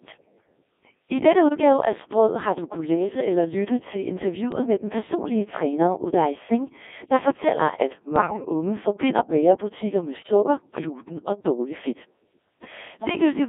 I denne udgave af Sprød har du kunne læse eller lytte til interviewet med den personlige træner Uday Singh, der fortæller, at mange unge forbinder bagerbutikker med sukker, gluten og dårlig fedt. Ligegyldigt